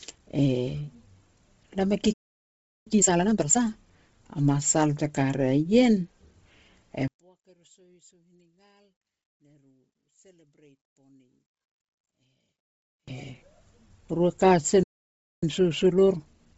e lam e kikisal a nam tarasah, a masal te ka ria ien, e boak er u suhis u hinigal ne ru celebrate pone. E-e ru e kajen susul ur,